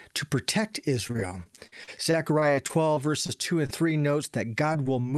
to protect Israel. Zechariah 12 verses 2 and 3 notes that God will move